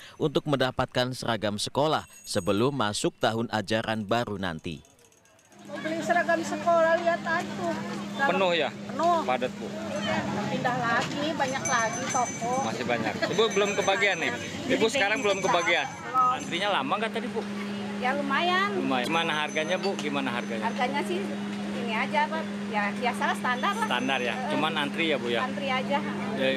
untuk mendapatkan seragam sekolah sebelum masuk tahun ajaran baru nanti. Mau beli seragam sekolah, lihat aku. Penuh ya? penuh padat bu pindah lagi banyak lagi toko masih banyak ibu belum kebagian nih ibu sekarang belum kebagian antrinya lama nggak tadi bu ya lumayan lumayan gimana harganya bu gimana harganya harganya sih ini aja pak ya biasa standar lah standar ya eh, cuman antri ya bu ya antri aja ya,